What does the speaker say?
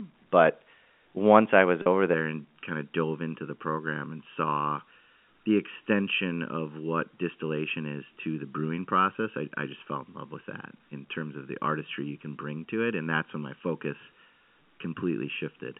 But once I was over there and kind of dove into the program and saw the extension of what distillation is to the brewing process, I, I just fell in love with that in terms of the artistry you can bring to it, and that's when my focus completely shifted.